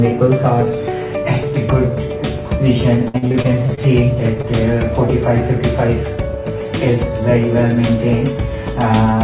Nipples are at good position and you can see that 45-55 uh, is very well maintained.